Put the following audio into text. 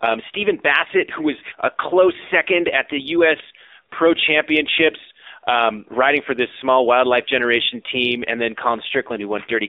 um, Stephen Bassett, who was a close second at the U.S pro championships, um, riding for this small wildlife generation team, and then Colin Strickland, who won Dirty